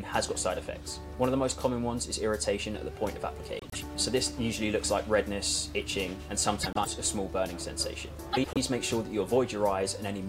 has got side effects. One of the most common ones is irritation at the point of application. So this usually looks like redness, itching, and sometimes a small burning sensation. Please make sure that you avoid your eyes and any